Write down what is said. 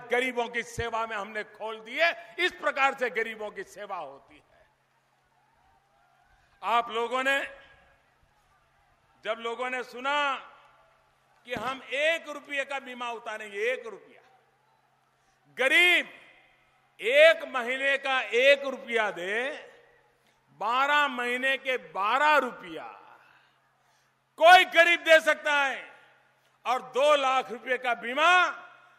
गरीबों की सेवा में हमने खोल दिए इस प्रकार से गरीबों की सेवा होती है आप लोगों ने जब लोगों ने सुना कि हम एक रुपये का बीमा उतारेंगे एक रुपया गरीब एक महीने का एक रुपया दे बारह महीने के बारह रुपया कोई गरीब दे सकता है और दो लाख रुपए का बीमा